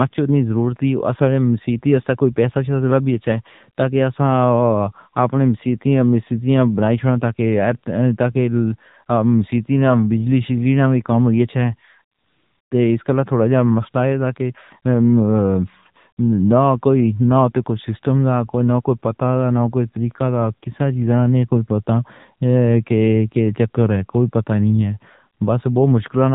زَرُورَت تھی اُسّے والے سِیٹاں ایسا کوئی پیسا لاگھ ہے تَاں کہ ہَساں اپنے سِیٹاں سِیٹاں بَنائی تَاں کہ اَوَر تَاں کہ سِیٹاں نہ بجلی شری رینا میں کَم ہوئے۔ اِس کَل تُھوڑا سا مَسلا ہے کہ نہ کوئی نہ کوئی سِسٹم کوئی، نہ کوئی پَتہ دا نہ کوئی طَرِیقہ دا کِسان جِلسہ نہیں، کوئی پَتہ دے چَکَر ہے، کوئی پَتہ نہیں ہے۔ بَس بُہَت مُشکِلاں نہ